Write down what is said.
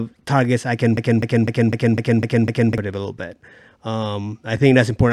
of targets I can conservative a little bit. Um, I think that's important.